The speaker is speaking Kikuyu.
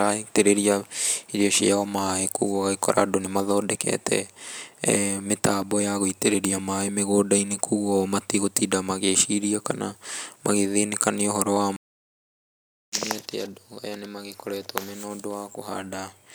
maraitĩrĩria irio ciao maĩ, koguo ũgagĩkora andũ nĩ mathondekete mĩtambo ya gũitĩrĩria maĩ mũgũnda-nĩ koguo matigũtinda magĩciria kana magĩthĩnĩka nĩ ũhoro wa maĩ, nĩ atĩ andũ aya nĩmagĩkoretwo mena ũndũ wa kũhanda